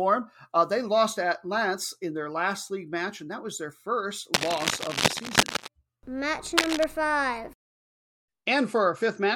form, uh, they lost at Lens in their last league match, and that was their first loss of the season. Match number five. And for our fifth match,